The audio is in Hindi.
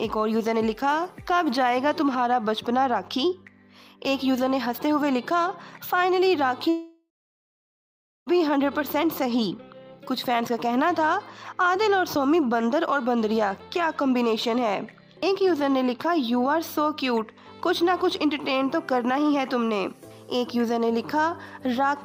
एक और यूज़र ने लिखा कब जाएगा तुम्हारा बचपना राखी एक यूज़र ने हंसते हुए लिखा फाइनली राखी भी 100% सही कुछ फैंस का कहना था आदिल और सोमी बंदर और बंदरिया क्या कॉम्बिनेशन है एक यूज़र ने लिखा यू आर सो क्यूट कुछ ना कुछ इंटरटेन तो करना ही है तुमने एक यूज़र ने लिखा राखी